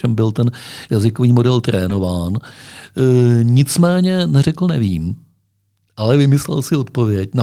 čem byl ten jazykový model trénován. E, nicméně neřekl nevím, ale vymyslel si odpověď